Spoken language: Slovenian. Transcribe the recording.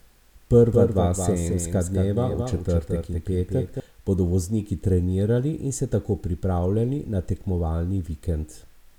Prva dva sejemska dneva, v četrtek in petek, bodo vozniki trenirali in se tako pripravljali na tekmovalni vikend.